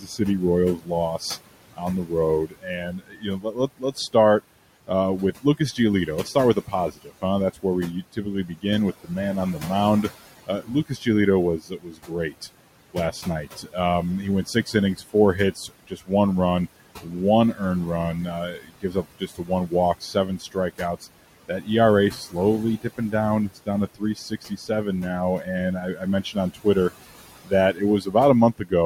City Royals loss on the road. And uh, you know, let, let, us start uh, with Lucas Giolito. Let's start with a positive, huh? That's where we typically begin with the man on the mound. Uh, Lucas Giolito was was great last night. Um, he went six innings, four hits, just one run, one earned run, uh, gives up just a one walk, seven strikeouts. That ERA slowly dipping down. It's down to 367 now. And I, I mentioned on Twitter that it was about a month ago